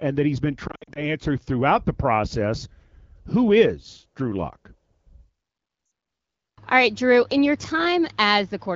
and that he's been trying to answer throughout the process who is Drew Lock? All right, Drew, in your time as the